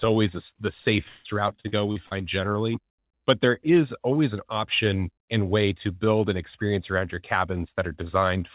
always a, the safest route to go, we find generally. But there is always an option and way to build an experience around your cabins that are designed